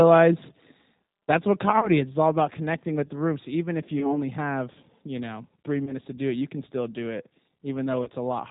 realize that's what comedy is. It's all about connecting with the room. So even if you only have, you know, three minutes to do it, you can still do it, even though it's a lot